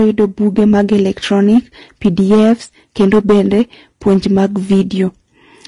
yudo buge mag electronic, pdfs kendo bende puonj mag video.